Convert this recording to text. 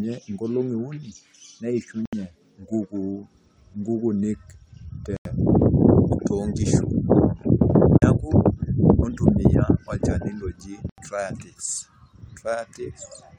inkolong'i uni neishunye inkukuu, inkukunyek te too inkishu, naaku intumiya olchani loji triatext